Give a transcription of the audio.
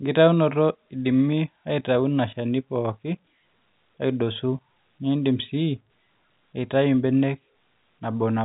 enkitaunoto: iindim aitau in shani pooki aidosu niindim sii aitau mbenek nabonabo